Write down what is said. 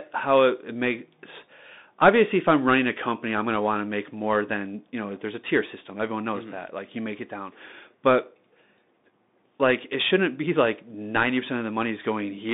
how it, it makes obviously if i'm running a company i'm going to want to make more than you know there's a tier system everyone knows mm-hmm. that like you make it down but like it shouldn't be like 90% of the money is going